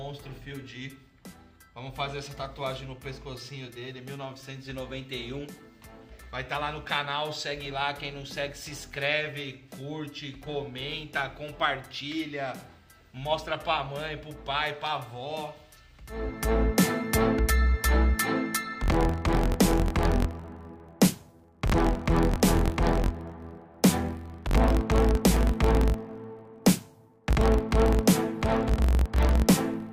monstro Phil D. Vamos fazer essa tatuagem no pescocinho dele, 1991. Vai estar tá lá no canal, segue lá, quem não segue se inscreve, curte, comenta, compartilha, mostra pra mãe, pro pai, pra avó.